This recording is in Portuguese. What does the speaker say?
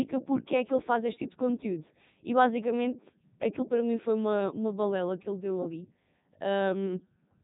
porque é que ele faz este tipo de conteúdo. E basicamente aquilo para mim foi uma, uma balela que ele deu ali. Um,